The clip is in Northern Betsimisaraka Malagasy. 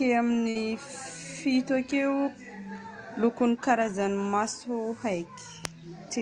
amin'ny fito akeo lokon'ny karazagn'ny maso haiky. Tsy